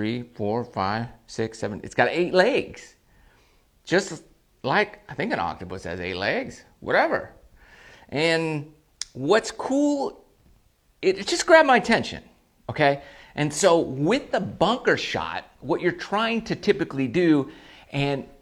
three, four, five, six, seven. It's got eight legs. Just like, I think an octopus has eight legs, whatever. And what's cool, it, it just grabbed my attention, okay? And so with the bunker shot, what you're trying to typically do, and